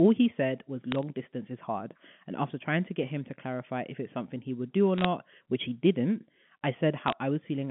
All he said was long distance is hard, and after trying to get him to clarify if it's something he would do or not, which he didn't, I said how I was feeling